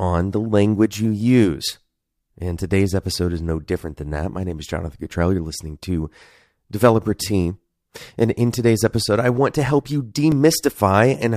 on the language you use. And today's episode is no different than that. My name is Jonathan Cutrell. You're listening to Developer Tea. And in today's episode, I want to help you demystify and